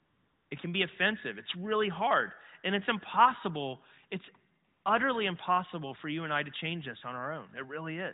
It can be offensive. It's really hard. And it's impossible. It's utterly impossible for you and I to change this on our own. It really